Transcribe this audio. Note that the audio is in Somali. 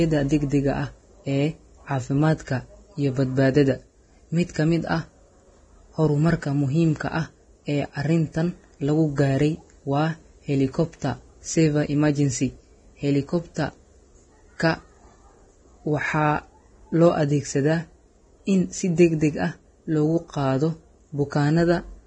degdega ah ee caafimaadka iyo badbaadada. Mid ka mid ah horumarka muhiimka ah ee arrintan lagu gaaray waa helicopter saver emergency. Helicopter-ka waxaa loo adeegsadaa in si degdeg ah loogu qaado bukaanada